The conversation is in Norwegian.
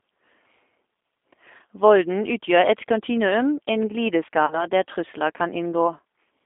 Volden utgjør et kontinuum, en glideskala, der trusler kan inngå.